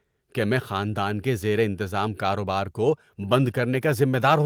کہ میں خاندان کے زیر انتظام کاروبار کو بند کرنے کا ذمہ دار ہو